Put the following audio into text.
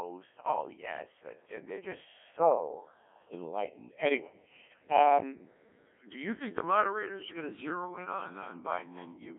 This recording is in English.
Post. Oh, yes, uh, they're just so enlightened. Anyway, um, do you think the moderators are going to zero in on, on Biden and